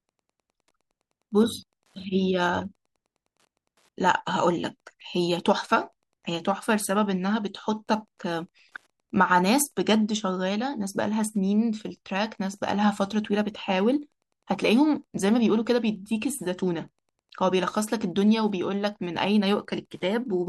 بص هي لا هقول لك هي تحفة هي تحفة لسبب انها بتحطك مع ناس بجد شغالة ناس بقالها سنين في التراك ناس بقالها فترة طويلة بتحاول هتلاقيهم زي ما بيقولوا كده بيديك الزتونة هو بيلخص لك الدنيا وبيقول لك من اين يؤكل الكتاب